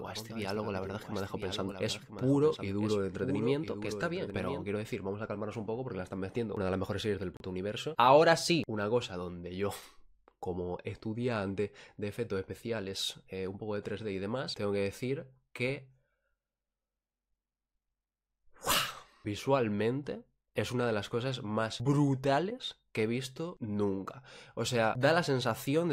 que ha contado en este capítulo, wow, este diálogo, la verdad es que me ha dejado pensando. Es puro y duro de entretenimiento, que está bien, pero quiero decir, vamos a calmarnos un poco porque la están metiendo una de las mejores series del puto universo. Ahora sí, una cosa donde yo como estudiante de efectos especiales, eh, un poco de 3D y demás, tengo que decir que visualmente es una de las cosas más brutales que he visto nunca. O sea, da la sensación de